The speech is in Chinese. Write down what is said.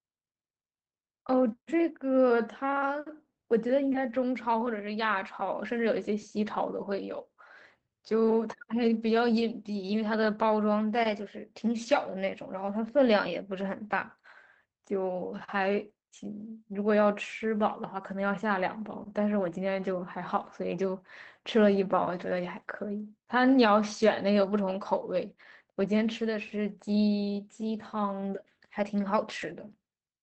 哦，这个它，我觉得应该中超或者是亚超，甚至有一些西超都会有。就它还比较隐蔽，因为它的包装袋就是挺小的那种，然后它分量也不是很大，就还挺，如果要吃饱的话，可能要下两包。但是我今天就还好，所以就吃了一包，觉得也还可以。它你要选那个不同口味，我今天吃的是鸡鸡汤的，还挺好吃的。